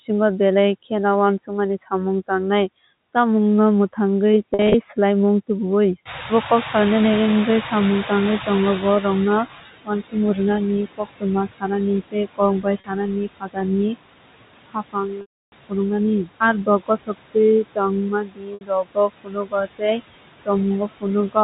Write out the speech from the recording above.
bisingo belai kheno nangkukmani samung tangwi tongmungno mwthangwi tei swlaimung tubuwi. Abo kok salainani wngwi samung tangwi tongo borokrokno uansukmung rwnani koktwma sanani tei kok bai sanani phatarni khápang phunuknani. Art bo gothokui thangma din rokgu funuk go tei tongmungno phunukgo